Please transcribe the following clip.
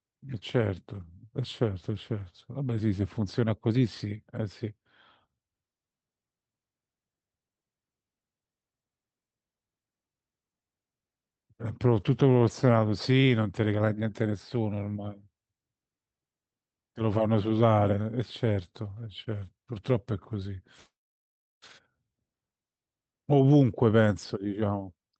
Eh, certo eh, certo eh, certo vabbè sì se funziona così sì eh sì È pro- tutto proporzionato sì non ti regala niente a nessuno ormai te lo fanno usare è certo eh, certo purtroppo è così ovunque penso diciamo